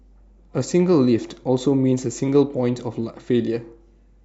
A single lift also means A single point of la failure